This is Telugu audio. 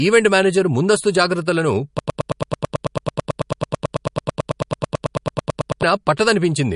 ఈవెంట్ మేనేజర్ ముందస్తు జాగ్రత్తలను ఏమైనా పట్టదనిపించింది!